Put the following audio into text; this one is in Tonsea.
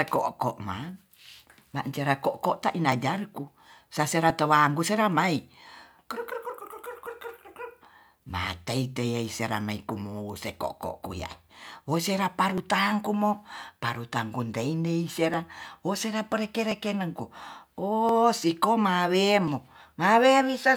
ko'ko mang, mainsara ko'ko tainajar ku sasera tawaang kusera mai "kur kur kur kur kur kur kur" matei tei yei serang mei kumuwu se ko'ko kuyah. woserang parutan kumo parutan kunteindei serang woserang perlengke-rengke mengko oh sikomawemo mawewisasisaiai